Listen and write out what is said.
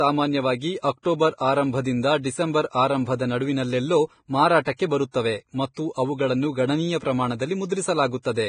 ಸಾಮಾನ್ಯವಾಗಿ ಅಕ್ಟೋಬರ್ ಆರಂಭದಿಂದ ಡಿಸೆಂಬರ್ ಆರಂಭದ ನಡುವಿನಲ್ಲೆಲ್ಲೋ ಮಾರಾಟಕ್ಕೆ ಬರುತ್ತವೆ ಮತ್ತು ಅವುಗಳನ್ನು ಗಣನೀಯ ಪ್ರಮಾಣಗಳಲ್ಲಿ ಮುದ್ರಿಸಲಾಗುತ್ತದೆ.